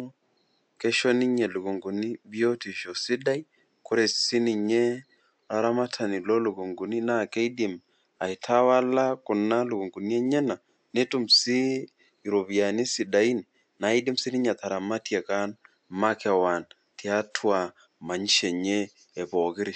kisho ninye lukunkuni biotisho sidai, kore sininye alaramatani lo lukunkuni naa keidim ai tawala kuna lukunkuni enyanak, netum sii iropiyiani sidain naidim si ataramatie kan makeon tiatua manyisho enye epooki